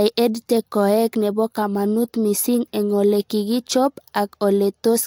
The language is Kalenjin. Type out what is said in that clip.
EdTech koek nepo kamanut mising' eng' ole kikichop ak ole tos